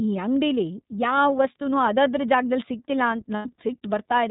ಈ ಅಂಗ್ಡಿಲಿ ಯಾವ್‌ ವಸ್ತುನೂ ಅದದ್ರ ಜಾಗ್ದಲ್ ಸಿಗ್ತಿಲ್ಲ ಅಂತ ನಂಗ್ ಸಿಟ್ ಬರ್ತಾ ಇದೆ.